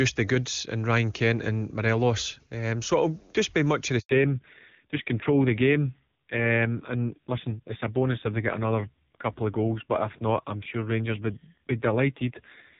just the goods and Ryan Kent and Morelos. Um, so it'll just be much of the same. Just control the game. Um, and listen, it's a bonus if they get another couple of goals, but if not, I'm sure Rangers would be delighted